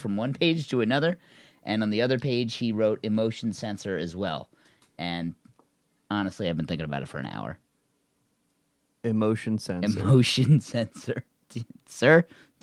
from one page to another. And on the other page, he wrote emotion sensor as well. And honestly, I've been thinking about it for an hour. Emotion sensor. Emotion sensor. Sir,